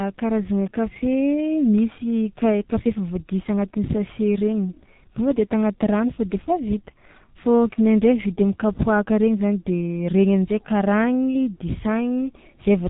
A karazagna kafe: misy kai- kafe efa voadisa agnatin'ny sase regny tonga de ata agnaty rano fao de fa vita fô ko nay ndray mividy am'kapoàka regny zany de regny amin-jay karanigny, disanigny zay vao